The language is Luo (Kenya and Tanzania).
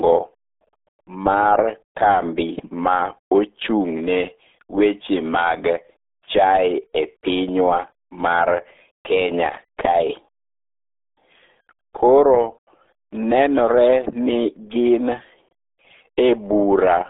mar kambi ma ochung' ne weche mag chae e pinywa mar Kenya kae. Koro nenore ni gin e bura